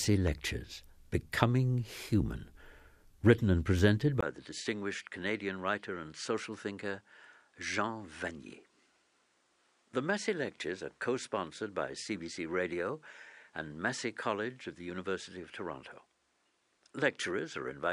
Lectures Becoming Human, written and presented by the distinguished Canadian writer and social thinker Jean Vanier. The Massey Lectures are co sponsored by CBC Radio and Massey College of the University of Toronto. Lecturers are invited